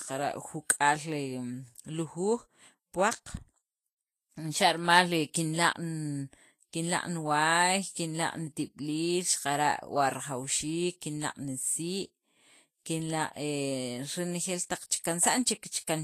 xaqara' juk'aal he lujuuj puwaq, xa' rimal he kinlaq' kinlaq' niwaay, nitib'iliil xaqara' wa rajawxiik kinlaq' nisii', xaqara' kinlaq' renejeel chakansa'n che kichakan